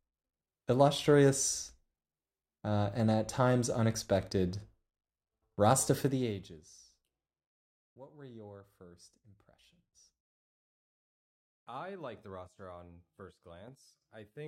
illustrious uh, and at times unexpected Rasta for the Ages, what were your first impressions? I like the roster on first glance. I think